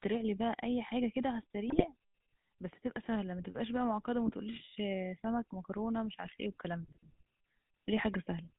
لي بقى اي حاجه كده على السريع بس تبقى سهله ما تبقاش بقى معقده وما تقوليش آه، سمك مكرونه مش عارفه ايه والكلام ده ليه حاجه سهله